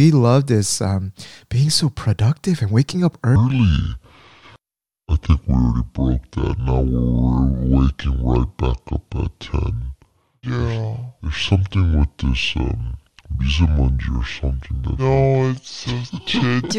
love this um, being so productive and waking up early. I think we already broke that. Now we're, waking right back up at 10. Yeah. There's, there's something with this um, misamunji or something that. No, like it's just Jeju